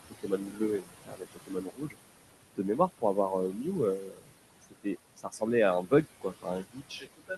Pokémon bleu et mon frère avait Pokémon rouge. De mémoire, pour avoir Mew, c'était ça ressemblait à un bug, quoi, enfin un glitch. C'est totalement ça.